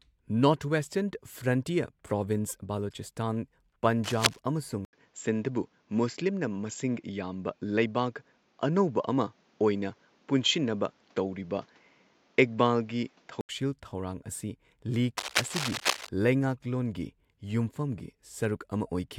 North western frontier province, Baluchistan, Punjab ꯑꯃꯁꯨꯡ ꯁꯤꯟꯗꯕꯨ ꯃꯨꯁꯂꯤꯝꯅ ꯃꯁꯤꯡ ꯌꯥꯝꯕ ꯂꯩꯕꯥꯛ ꯑꯅꯧꯕ ꯑꯃ ꯑꯣꯏꯅ ꯄꯨꯟꯁꯤꯟꯅꯕ ꯇꯧꯔꯤꯕ ꯏꯛꯕꯥꯜꯒꯤ ꯊꯧꯁꯤꯜ ꯊꯧꯔꯥꯡ ꯑꯁꯤ ꯂꯤꯒ ꯑꯁꯤꯒꯤ ꯂꯩꯉꯥꯛꯂꯣꯟꯒꯤ ꯌꯨꯝꯐꯝꯒꯤ ꯁꯔꯨꯛ ꯑꯃ ꯑꯣꯏꯈꯤ꯫